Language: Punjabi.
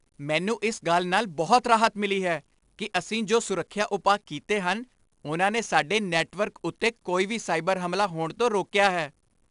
ਮੈਨੂੰ ਇਸ ਗੱਲ ਨਾਲ ਬਹੁਤ ਰਾਹਤ ਮਿਲੀ ਹੈ ਕਿ ਅਸੀਂ ਜੋ ਸੁਰੱਖਿਆ ਉਪਾਅ ਕੀਤੇ ਹਨ, ਉਨ੍ਹਾਂ ਨੇ ਸਾਡੇ ਨੈੱਟਵਰਕ ਉੱਤੇ ਕੋਈ ਵੀ ਸਾਈਬਰ ਹਮਲਾ ਹੋਣ ਤੋਂ ਰੋਕਿਆ ਹੈ।